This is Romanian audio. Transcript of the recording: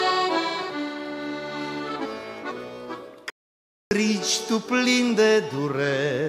strigi tu plin de